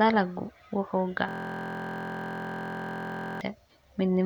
Dalaggu wuxuu gacan midnimada